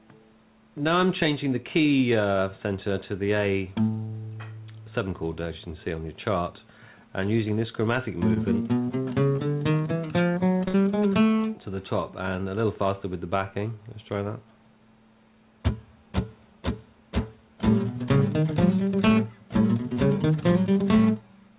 now I'm changing the key uh, center to the A7 chord as you can see on your chart and using this chromatic movement to the top and a little faster with the backing. Let's try that. Thank you.